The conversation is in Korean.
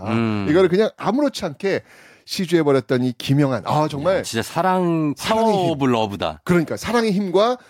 음. 이거를 그냥 아무렇지 않게 시주해 버렸더이 김영한 아 정말 야, 예, 진짜 사랑 파워블 러브다. 그러니까 사랑의 힘과